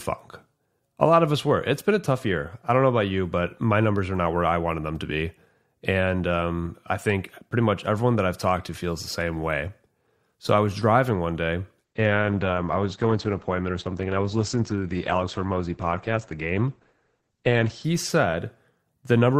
funk. A lot of us were. It's been a tough year. I don't know about you, but my numbers are not where I wanted them to be. And um, I think pretty much everyone that I've talked to feels the same way. So I was driving one day and um, I was going to an appointment or something, and I was listening to the Alex Hormozi podcast, The Game, and he said the number